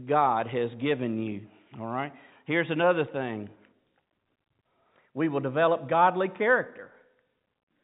God has given you. All right? Here's another thing we will develop godly character.